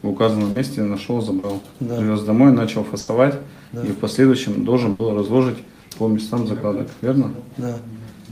в указанном месте нашел, забрал. Да. Привез домой, начал фасовать. Да. И в последующем должен был разложить по местам закладок, верно? Да.